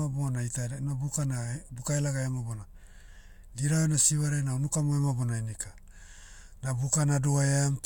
bona ita eda, na buka na, buka helaga ema bona, diravena sivarai na unukamo ema bona inika. Na buka na duhaiam